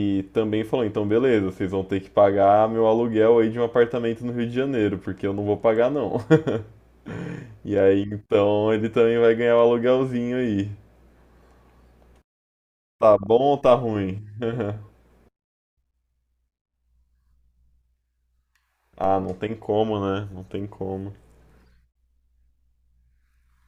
também falou, então beleza, vocês vão ter que pagar meu aluguel aí de um apartamento no Rio de Janeiro, porque eu não vou pagar não. E aí, então, ele também vai ganhar o aluguelzinho aí. Tá bom ou tá ruim? Ah, não tem como, né? Não tem como.